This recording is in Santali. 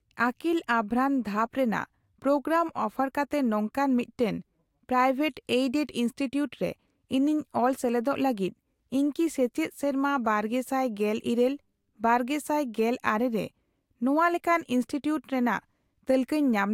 ᱟᱹᱠᱤᱞ ᱟᱵᱷᱨᱟᱱ ᱫᱷᱟᱯ ᱨᱮᱱᱟᱜ ᱯᱨᱳᱜᱨᱟᱢ ᱚᱯᱷᱟᱨ ᱠᱟᱛᱮ ᱱᱚᱝᱠᱟᱱ ᱢᱤᱫᱴᱟᱝ ᱯᱨᱟᱭᱣᱮᱴᱼᱮᱰᱮᱰ ᱤᱱᱥᱴᱤᱴᱤᱭᱩᱴ ᱨᱮ ᱤᱧᱤᱧ ᱚᱞ ᱥᱮᱞᱮᱫᱚᱜ ᱞᱟᱹᱜᱤᱫ, ᱤᱧ ᱠᱤ ᱥᱮᱪᱮᱫ ᱥᱮᱨᱢᱟ ᱵᱟᱨᱜᱮᱥᱟᱭ ᱜᱮᱞ ᱤᱨᱟᱹᱞ ᱼᱵᱟᱨᱜᱮᱥᱟᱭ ᱜᱮᱞ ᱟᱨᱮ ᱨᱮ ᱱᱚᱣᱟ ᱞᱮᱠᱟᱱ ᱤᱱᱥᱴᱤᱴᱤᱭᱩᱴ ᱨᱮᱱᱟᱜ ᱛᱟᱹᱞᱠᱟᱹᱧ ᱧᱟᱢ